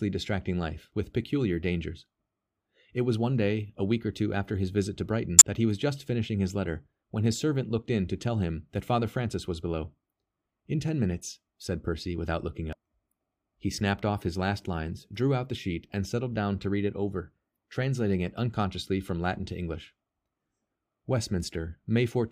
distracting life, with peculiar dangers. It was one day, a week or two after his visit to Brighton, that he was just finishing his letter, when his servant looked in to tell him that Father Francis was below. In ten minutes, said Percy, without looking He snapped off his last lines, drew out the sheet, and settled down to read it over, translating it unconsciously from Latin to English. Westminster, May